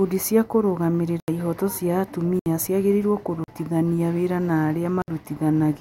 cia kũrũgamĩrĩra ihooto cia atumia ciagĩrĩirũo kũrutithania wĩra na arĩa arĩa marutithanagia